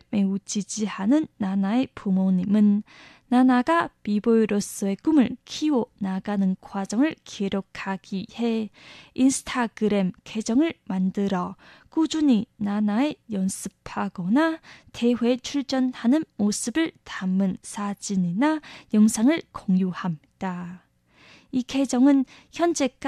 매우 지지하는 나나의 부모님은 나나가 비보이로서의 꿈을 키워 나가는 과정을 기록하기 위해 인스타그램 계정을 만들어 꾸준히 나나의 연습하거나 대회에 출전하는 모습을 담은 사진이나 영상을 공유합니다. 이 계정은 현재까지